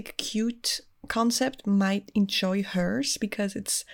cute concept might enjoy hers because it's,